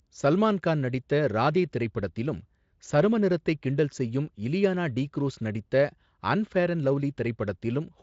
சல்மான் கான் நடித்த ராதே திரைப்படத்திலும், சரும நிறத்தைக் கிண்டல் செய்யும் இலியானா டி க்ரூஸ் நடித்த அன்ஃபேர் அண்ட் லவ்லி திரைப்படத்திலும்